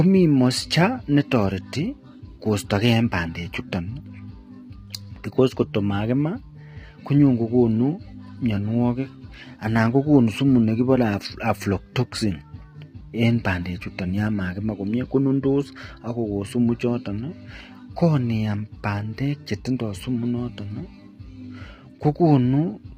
komiin moisture netoreti koistokee en bandechuton because ngot ko makimaa konyon kokonu mionwokik anan ko konuu sumu nekibore aflattoxin en bandechuton yoon makima komie ko nundos ak kokoo sumu ichoton ko iniam bandek chetindo sumu inoton kokonu